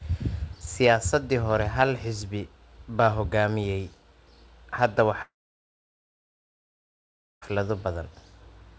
Siyaasadii hore hal xisbi baa hogaaminayey. Hadda waxaa xaflado badan.